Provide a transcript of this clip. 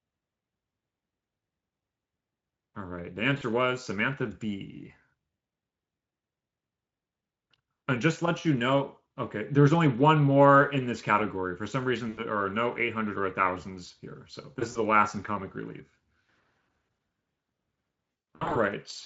All right. The answer was Samantha B. And just to let you know, okay, there's only one more in this category. For some reason, there are no 800 or 1000s here. So this is the last in comic relief. All right.